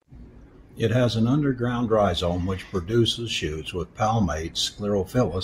It has an underground rhizome which produces shoots with palmate, sclerophyllous